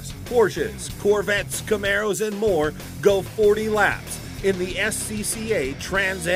Porsches, Corvettes, Camaros, and more go 40 laps in the SCCA Trans